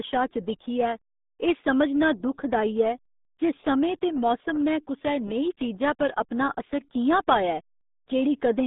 दशा च दिक्खियै, एह् समझना दुखदाई ऐ जे समें ते मौसम ने कुसै नेही चीजा पर अपना असर कि'यां पाया ऐ जेह्ड़ी कदें